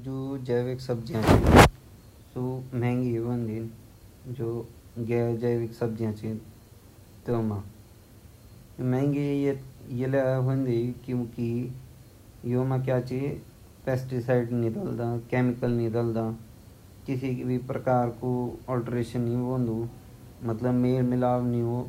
जु जैविक सब्जियाँ छिन अगर उ महंगी भी छिन उ भी ठीक ची किले की भई वेमा म्हणत भी ज़्यदा ची अर जु हम छिन उ आपा हाथान खोद खोदते अछि तरह देख भाल कोरी ते बडोड़ किलेकी वेमा हुमूते हर विटामिन मिलैंड